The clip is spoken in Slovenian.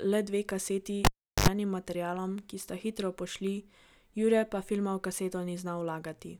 le dve kaseti vloženim materialom, ki sta hitro pošli, Jure pa filma v kaseto ni znal vlagati.